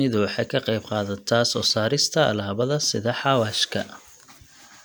waxay ka qayb qaadataa soo saarista alaabada sida xawaashka.